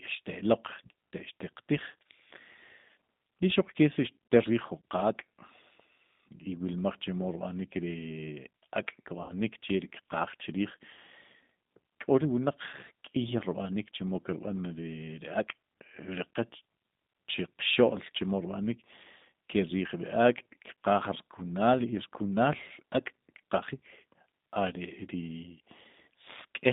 xte'loq taq xtiq tiij i xuq kee si xtelik riij jun qaak', iwilmaj chemo rb'anik rii ak'kb'anik che ri kqaaj chrrij k ó ri wnaq k'iy rb'anik chemo kir b'an ri ak'ri qe chiqxo'l chemo rb'anik kel riij ri ak'kqaaj rkunaal i rkunaal ak' kqajik, are'ri sk'ej